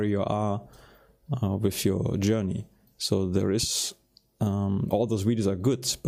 you are uh, with your journey so there is um, all those videos are good